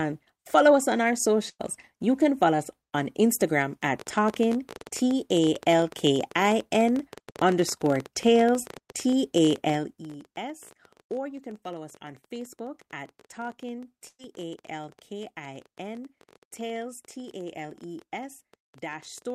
on? Follow us on our socials. You can follow us on Instagram at Talking, T A L K I N underscore Tales, T A L E S, or you can follow us on Facebook at Talking, T A L K I N Tales, T A L E S, dash storytelling.